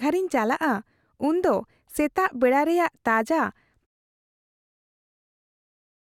ᱥᱟᱸᱜᱷᱟᱨᱤᱧ ᱪᱟᱞᱟᱜᱼᱟ ᱩᱱᱫᱚ ᱥᱮᱛᱟᱜ ᱵᱮᱲᱟ ᱨᱮᱭᱟᱜ ᱛᱟᱡᱟ ᱯᱮᱥᱟᱭ ᱟᱠᱟᱫ ᱠᱚᱯᱷᱤ ᱨᱮᱭᱟᱜ ᱥᱚ